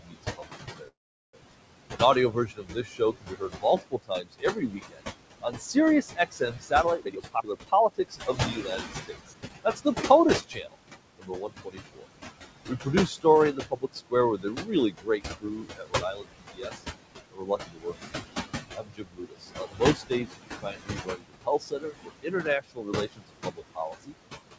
meets public affairs. An audio version of this show can be heard multiple times every weekend on Sirius XM satellite radio's popular Politics of the United States. That's the POTUS channel number 124. We produced Story in the Public Square with a really great crew at Rhode Island PBS, and we're lucky to work with them. I'm Jim Ludes. On most days, you can find me running the Pell Center for International Relations and Public Policy at